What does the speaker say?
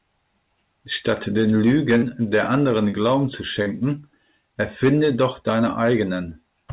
Statt den Lügen der Anderen Glauben zu schenken erfinde doch deine eigenen.